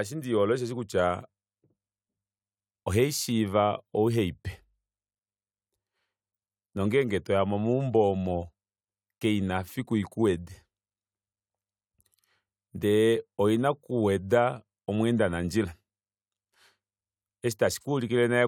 eshi ndiihole osheshi kutya ohaishiiva oo heiyipe nongenge toyamo meumbo omo kaina fiku ikuwede ndee oina kuweda omweenda nandjia osho tashikulilikele